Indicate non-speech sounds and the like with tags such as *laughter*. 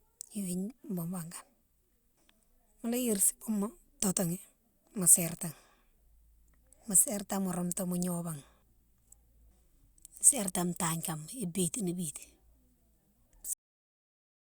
*noise* Iwigne bougba kane mola yersi bougma totaghi mo sertaghi, mo serta mo roumtou mo yobéghi. Serténe tagname ibitini biti,